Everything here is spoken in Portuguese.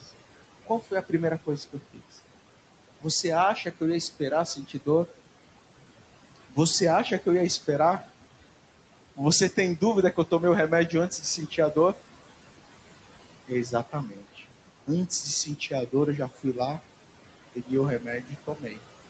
Qual foi a primeira coisa que eu fiz? Você acha que eu ia esperar sentir dor? Você acha que eu ia esperar? Você tem dúvida que eu tomei o remédio antes de sentir a dor? Exatamente. Antes de sentir a dor, eu já fui lá, peguei o remédio e tomei.